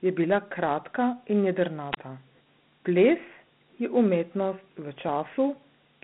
je bila kratka in jedrnata: "Ples je umetnost v času,